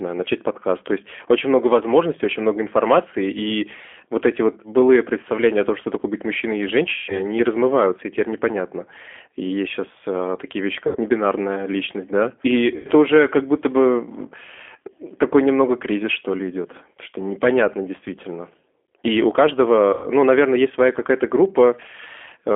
знаю, начать подкаст. То есть очень много возможностей, очень много информации, и вот эти вот былые представления о том, что такое быть мужчиной и женщиной, они размываются, и теперь непонятно. И есть сейчас а, такие вещи, как небинарная личность, да. И это уже как будто бы такой немного кризис, что ли, идет. Что непонятно действительно. И у каждого, ну, наверное, есть своя какая-то группа